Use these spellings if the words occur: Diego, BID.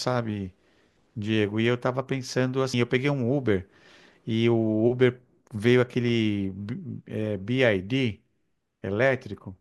sabe, Diego? E eu tava pensando assim, eu peguei um Uber e o Uber veio aquele B- é, BID elétrico.